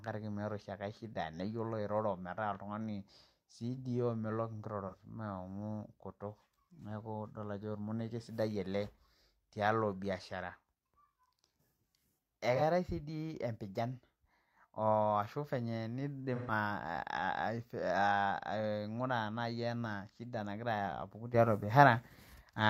meeta sii engae shida neyiolo airoro metaa oltung'ani sii dii omelok ngirorot naa amu ngutuk nidol ajo olmonekie sidai ele tialo biashara Ekeetai taa dii sii biashara ashu venye nin'dim aingura nai ena shida nagira apuku tiatua biashara